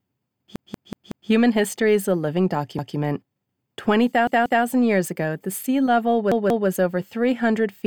Human history is a living document. 20,000 years ago, the sea level was over 300 feet